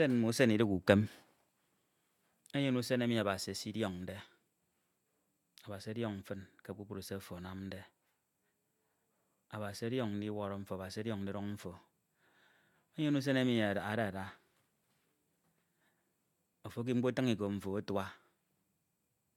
ma usen Idighe ukem. Enyene usen emi Abasi esidiọñde, Abasi ọdiọñ fīn ke kpukpuru se ofo anamde, Abasi ọdiọñ ndiwọrọ mfo, Abasi ọdiọñ ndiduk mfo. Enyene usen emi adaha ada, ofo ekip mkpo utiñ lko mfo atua,